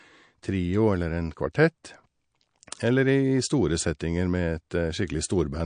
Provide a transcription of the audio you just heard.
trio eller en kvartett, eller i store settinger med et skikkelig storband